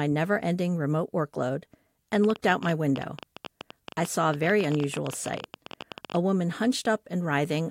never ending remote workload and looked out my window. I saw a very unusual sight a woman hunched up and writhing